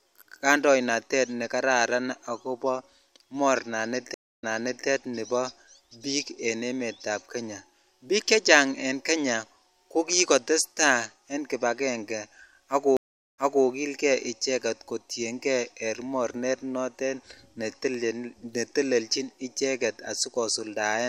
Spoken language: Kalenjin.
kandoinatet nekararan akobo mornanitet nibo biik en emetab kenya, biik chechang en Kenya ko kikotesta en kibakeng'e kotienge en mornet notet netelelchin icheket asikosuldaen